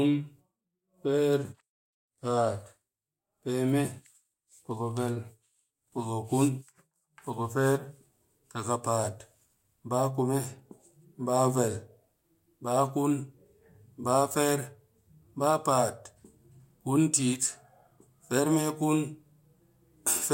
fir paat peme poku vel poku kun, poku fire kaa'paat baa kume baa vel baa kun baa fire baa paat kun tit firemikun